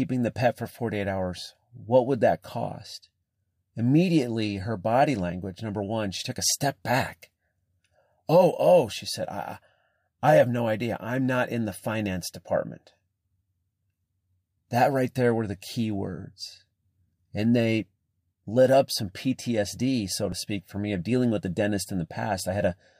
keeping the pet for 48 hours, what would that cost? Immediately, her body language, number one, she took a step back. Oh, oh, she said, I, I have no idea. I'm not in the finance department. That right there were the key words. And they lit up some PTSD, so to speak, for me of dealing with the dentist in the past. I had a